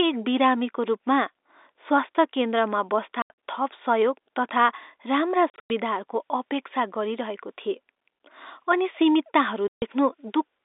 एक बिरामीको रूपमा, स्वास्थ्य केन्द्रमा बस्दा थप सहयोग तथा राम्रा सुविधाहरूको अपेक्षा गरिरहेको थिएँ, अनि सीमितताहरू देख्नु